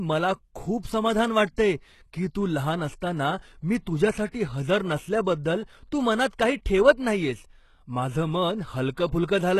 मला खूप समाधान वाटतंय की तू लहान असताना मी तुझ्यासाठी हजर नसल्याबद्दल तू मनात काही ठेवत नाहीयेस. माझं मन हलकंफुलकं झालंय